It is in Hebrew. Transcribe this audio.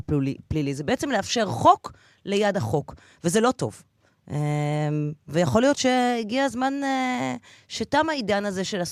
הפלילי. זה בעצם לאפשר חוק ליד החוק, וזה לא טוב. אמ, ויכול להיות שהגיע הזמן אה, שתם העידן הזה של